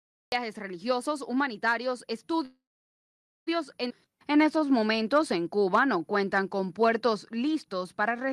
viajes religiosos, humanitarios, estudios, entre En estos momentos en Cuba no cuentan con puertos listos para